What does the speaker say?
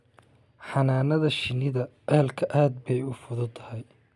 Xannaanada shinnida ceelka aad bay u fududahay